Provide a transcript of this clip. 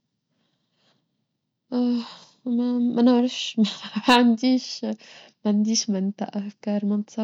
ما نعرفش ما عنديش منتأفكار ما نتصورش